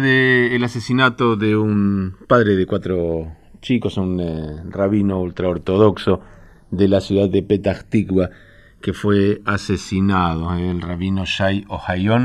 del asesinato de un padre de cuatro chicos, un eh, rabino ultraortodoxo de la ciudad de Petah Tikva, que fue asesinado, eh, el rabino Shai Ohayon